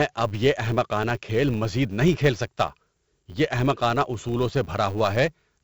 اب یہ احمقانہ کھیل مزید نہیں کھیل سکتا۔ یہ احمقانہ اصولوں سے بھرا ہوا ہے